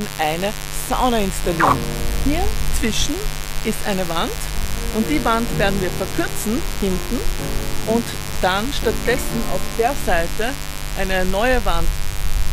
eine Sauna installieren. Hier zwischen ist eine Wand und die Wand werden wir verkürzen hinten und dann stattdessen auf der Seite eine neue Wand